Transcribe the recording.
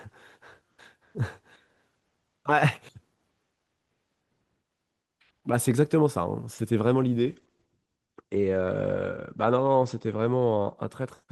Ouais, bah, c'est exactement ça, hein. C'était vraiment l'idée. Et euh, bah non, non, c'était vraiment un, un très, très,